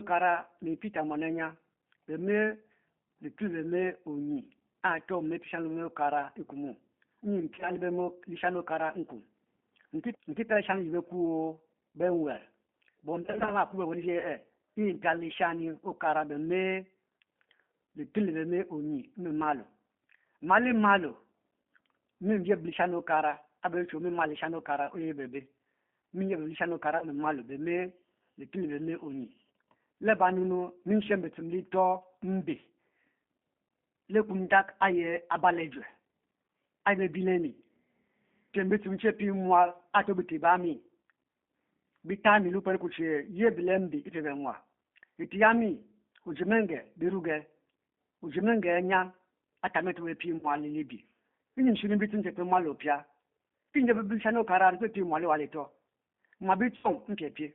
okara mi peter muan Anya beme litel le beme onyi, areto mom apie le sham akuma mpia le ney shami okara nkum nriki pia liashani iji bekuo ben war bom be ma be ma isho bewarr li ji aye nu mpieke lishamii beme litel le beme onyi, mmemalo ayi mi yeb lishani okara abe che omiyeb lishani okara mi malo lishanu okara oyeb yeb bebe, beme litel le beme onyi laba nu nu, mishua bitchen litoh mbe le ekumtak ayi Abang le jue ayi bebiele minshe bitchen are bite bami are betam mi le wukper eku che ye ahe le mbe epie be mual eteh ehami ojie menge biruge ojie menge anya atami are befie mual le libie nyi nshene bitchen nche kper mual opia, kinyeh bebe le bisham okara miki pie pie mual ewan litoh mual bitchong mpiepie